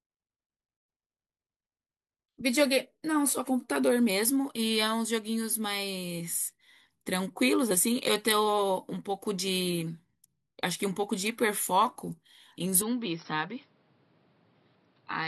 Videogame, não, só computador mesmo e é uns joguinhos mais tranquilos assim. Eu tenho um pouco de, acho que um pouco de hiperfoco em zumbi, sabe?